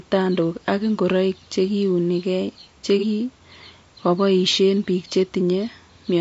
kitandok ak ngoroik chekiunegei chekikoboishe biik chetinye